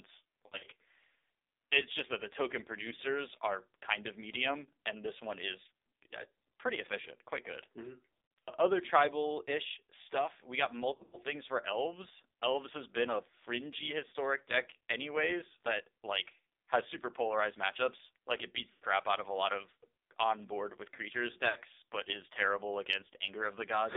Like, it's just that the token producers are kind of medium, and this one is uh, pretty efficient, quite good. Mm-hmm. But other tribal ish stuff, we got multiple things for elves. Elves has been a fringy historic deck, anyways, that like has super polarized matchups. Like it beats crap out of a lot of on board with creatures decks, but is terrible against Anger of the Gods